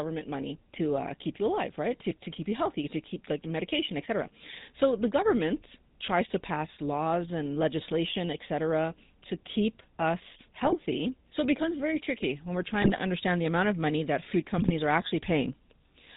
government money to uh, keep you alive, right? To, to keep you healthy, to keep like medication, etc. So the government tries to pass laws and legislation, etc., to keep us healthy. So it becomes very tricky when we're trying to understand the amount of money that food companies are actually paying